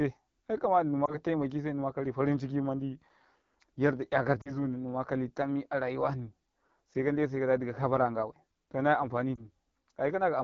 Ai kama nnima ka taimakise nni ma kali farin ciki yadda mandi 'ya karkati zuni nnima kaltan arayuwa hni. Seka ndetu da dika sam kabara a ngabai ta naye am fani aika ka